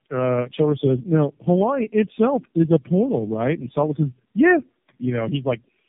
uh, Childress says, "No, Hawaii itself is a portal, right?" And Salla says, "Yeah." You know, and he's like,